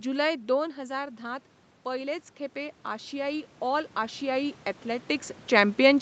जुलय दोन हजार धांत पयलेच खेपे आशियाई ऑल आशियाई एथलेटिक्स चॅम्पियनशीप